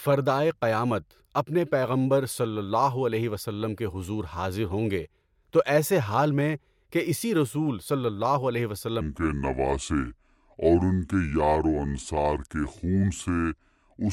فردائے قیامت اپنے پیغمبر صلی اللہ علیہ وسلم کے حضور حاضر ہوں گے تو ایسے حال میں کہ اسی رسول صلی اللہ علیہ وسلم کے نواسہ اور ان کے یار و انصار کے خون سے